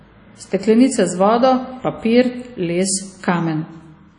Steklenice z vodo, papir, les, kamen.